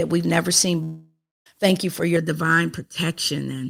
that we've never seen Thank you for your divine protection and